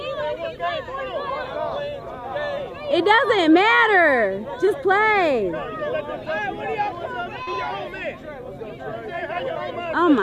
It doesn't matter. Just play. Oh my